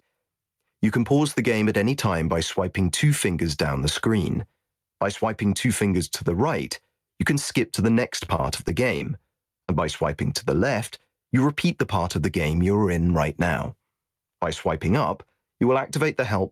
You can pause the game at any time by swiping two fingers down the screen. By swiping two fingers to the right, you can skip to the next part of the game, and by swiping to the left, you repeat the part of the game you're in right now. By swiping up, you will activate the help